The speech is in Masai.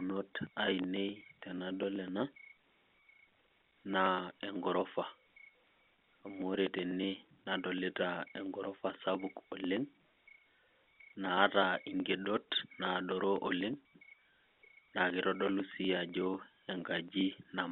ainei tenadol ena naa egorofa. amu ore ten nadolita egorafa sapuk oleng. naata nkedot adoru oleng. naa kitodolu sii ajo enkaji